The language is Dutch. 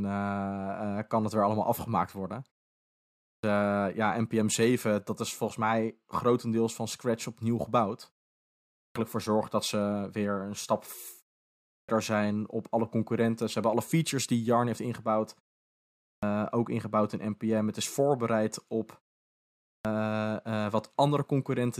eh, eh, kan het weer allemaal afgemaakt worden. eh, ja, NPM 7, dat is volgens mij grotendeels van scratch opnieuw gebouwd. Wat eigenlijk voor zorgt dat ze weer een stap verder zijn op alle concurrenten. Ze hebben alle features die Yarn heeft ingebouwd, ook ingebouwd in NPM. Het is voorbereid op wat andere concurrenten